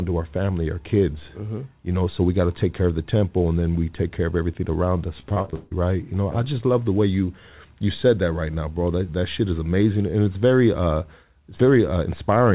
to our family, our kids. Mm-hmm. You know, so we got to take care of the temple, and then we take care of everything around us properly, yeah. right? You know, I just love the way you you said that right now, bro. That that shit is amazing, and it's very uh it's very uh, inspiring,